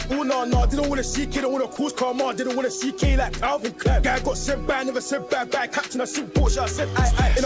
ooh nah nah. Didn't wanna see kid, don't wanna cause karma. Didn't wanna see K like Calvin Klein. Guy got sent back, never sent back back. Captain, I sent bullshit, I said I In